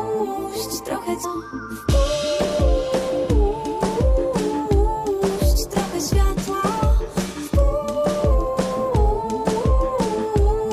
trochę